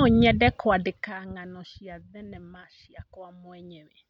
nyende kũandĩka ng'ano cia thenema ciakwa mwenyewe.